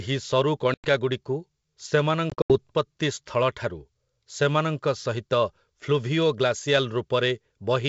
ଏହି ସରୁ କଣିକାଗୁଡ଼ିକୁ, ସେମାନଙ୍କ ଉତ୍ପତ୍ତି ସ୍ଥଳଠାରୁ, ସେମାନଙ୍କ ସହିତ ଫ୍ଲୂଭିଓଗ୍ଲାସିଆଲ୍ ରୂପରେ